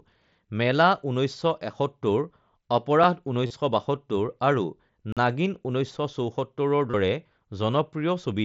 মেলা ঊনৈছশ এসত্তৰ, অপৰাধ ঊনৈছশ বাসত্তৰ আৰু নাগিন ঊনৈছশ চৌসত্তৰ দৰে জনপ্ৰিয় ছবি